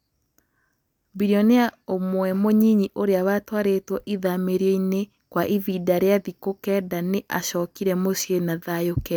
Bilionea ũmwe mũnyinyi ũrĩa watwarĩtwo ithamĩrio-inĩ kwa ivinda rĩa thikũ kenda nĩ acokire mũciĩ na thayũ